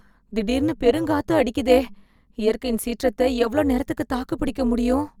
திடீர்னு பெருங்காத்து அடிக்குதே... இயற்கையின் சீற்றத்த எவ்ளோ நேரத்துக்கு தாக்குப்பிடிக்க முடியும்..